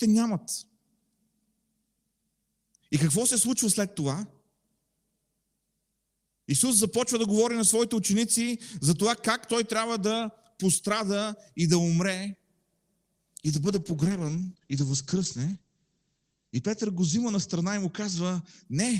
нямат. И какво се случва след това? Исус започва да говори на своите ученици за това как той трябва да пострада и да умре и да бъде погребан и да възкръсне, и Петър го взима на страна и му казва, не,